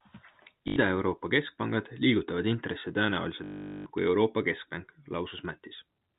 Ida-Euroopa keskpangad liigutavad intresse tõenäoliselt kui Euroopa Keskpank, lausus Matthes.